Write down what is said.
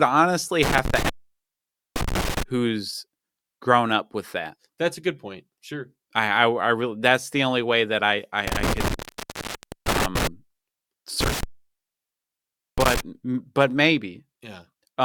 honestly who's grown up with that. That's a good point. Sure. I I, I really that's the only way that I I, sur- but maybe yeah.